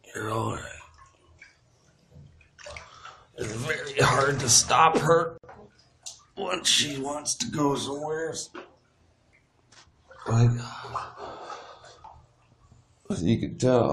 You're all right. It's very hard to stop her once she wants to go somewhere. Like As you can